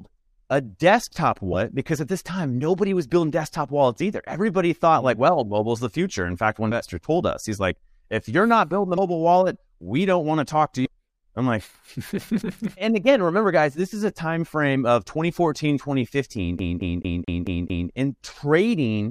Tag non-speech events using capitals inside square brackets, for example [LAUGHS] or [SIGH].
a desktop wallet because at this time nobody was building desktop wallets either. Everybody thought like, well, mobile's the future. In fact, one investor told us, he's like, if you're not building a mobile wallet, we don't want to talk to I'm like, [LAUGHS] and again, remember guys, this is a time frame of 2014, 2015, and trading